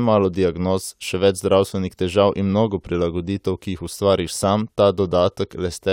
nemalo diagnoz, še več zdravstvenih težav in mnogo prilagoditev, ki jih ustvariš sam, ta dodatek le